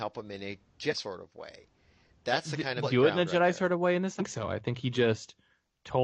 help him in a Jedi sort of way. That's the kind do it in a Jedi sort of way in this think so. I think he just told